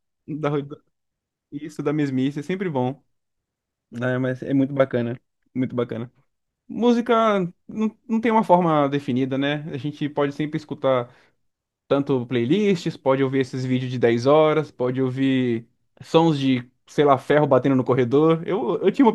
da- Isso, da mesmice, é sempre bom. né? mas é muito bacana. Muito bacana. Música não, não tem uma forma definida, né? A gente pode sempre escutar tanto playlists, pode ouvir esses vídeos de 10 horas, pode ouvir sons de, sei lá, ferro batendo no corredor. Eu, eu tinha uma